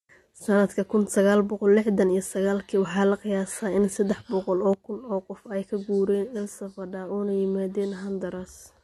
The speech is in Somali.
Sanadka kun saqal boqol lixtan iyo saqalki, waxaa la qiyaasaa in sadex boqol oo kun oo qof ay ka guureen El Salvador una yimaadeen Honduras.